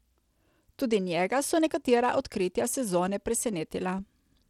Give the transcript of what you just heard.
Tudi njega so nekatera odkritja sezone presenetila.